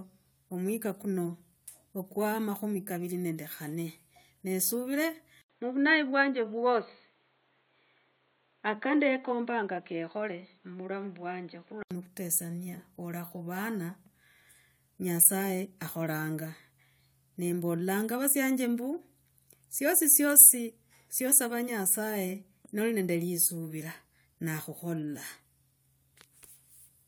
omwika kuno okwa makhumi kavirinende kanne ne esuvire mu vunai uwanje vwosi akandekombanga kekhole muvulamu uwanje kurula ni kutesania khuvila khuvana nyasaye akholanga. Mbalanga vasyanje mbu, syosi syosi syo sava nyasaye noli nende lisuvila akhukho nakhukholila.